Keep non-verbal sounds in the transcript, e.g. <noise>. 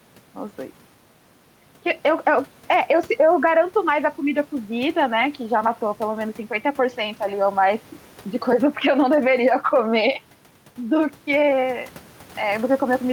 São os dois. Que eu, eu, é, eu, se- eu garanto mais a comida cozida, né? Que já matou pelo menos cinquenta por cento ali ou mais de coisas que eu não deveria <laughs> comer do que, é, do que comer comida